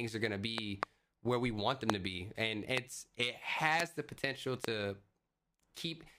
things are gonna be where we want them to be, and it's it has the potential to keep